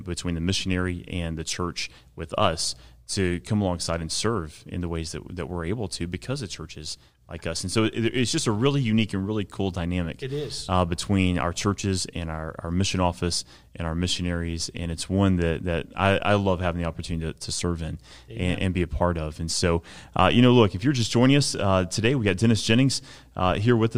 between the missionary and the church with us to come alongside and serve in the ways that, that we're able to because of churches like us. And so it, it's just a really unique and really cool dynamic. It is. Uh, between our churches and our, our mission office and our missionaries. And it's one that, that I, I love having the opportunity to, to serve in and, and, be a part of. And so, uh, you know, look, if you're just joining us uh, today, we got Dennis Jennings uh, here with